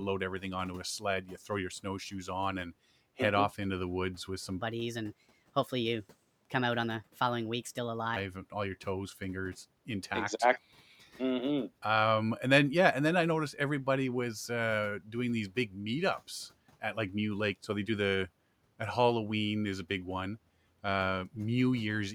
load everything onto a sled you throw your snowshoes on and head mm-hmm. off into the woods with some buddies and hopefully you come out on the following week still alive, all your toes, fingers intact. Exactly. Mm-hmm. Um, and then yeah, and then I noticed everybody was uh, doing these big meetups at like Mew Lake. So they do the at Halloween is a big one, uh, Mew Year's